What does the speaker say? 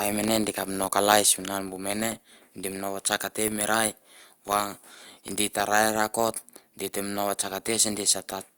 mane di kap no kalai sivuna bu mene di mono vatsakte bu rai va di ta rai rakot, di tem no vatsakte se gi sar